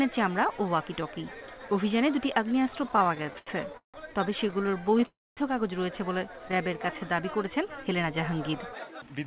চামড়া ও ওয়াকিটকি অভিযানে দুটি আগ্নেয়াস্ত্র পাওয়া গেছে তবে সেগুলোর বৈধ কাগজ রয়েছে বলে র্যাবের কাছে দাবি করেছেন হেলেনা জাহাঙ্গীর